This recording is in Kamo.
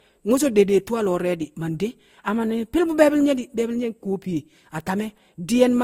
mṵ so̱ dede tṵṵ a lo̱o̱ di̱re̱ di̱ ma nde. Amma na nyi̱ mfi̱l bṵ be̱e̱bi̱l nye̱ di̱, be̱e̱bi̱l nye̱ we̱ kuwo fiye a ta̱me̱. di̱ye̱n